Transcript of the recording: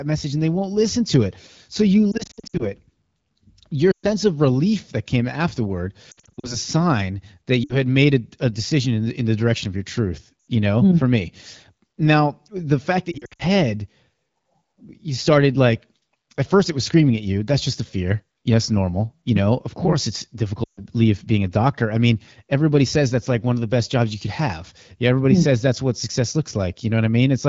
message and they won't listen to it so you listen to it your sense of relief that came afterward was a sign that you had made a, a decision in the, in the, direction of your truth you know mm for me now the fact that your head you started like at first it was screaming at you. That's just a fear. Yes, normal. You know, of course it's difficult leave being a doctor. I mean, everybody says that's like one of the best jobs you could have. Yeah, everybody mm. says that's what success looks like. You know what I mean? It's